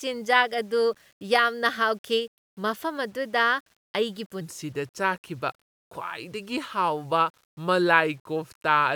ꯆꯤꯟꯖꯥꯛ ꯑꯗꯨ ꯌꯥꯝꯅ ꯍꯥꯎꯈꯤ꯫ ꯃꯐꯝ ꯑꯗꯨꯗ ꯑꯩꯒꯤ ꯄꯨꯟꯁꯤꯗ ꯆꯥꯈꯤꯕ ꯈ꯭ꯋꯥꯏꯗꯒꯤ ꯍꯥꯎꯕ ꯃꯂꯥꯏ ꯀꯣꯐꯇꯥ